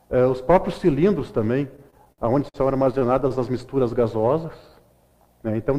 É, os próprios cilindros também, onde são armazenadas as misturas gasosas. Né? Então,